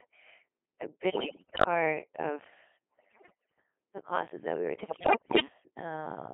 a big part of the classes that we were taking was um